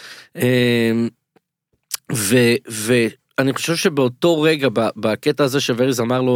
אה, ו, ו, אני חושב שבאותו רגע, בקטע הזה שווריז אמר לו,